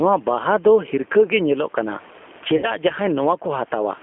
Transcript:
ᱱᱚᱣᱟ ᱵᱟᱦᱟ ᱫᱚ ᱦᱤᱨᱠᱷᱟᱹ ᱜᱮ ᱧᱮᱞᱚᱜ ᱠᱟᱱᱟ ᱾ ᱪᱮᱫᱟᱜ ᱡᱟᱦᱟᱭ ᱱᱚᱣᱟ ᱠᱚ ᱦᱟᱛᱟᱣᱼᱟ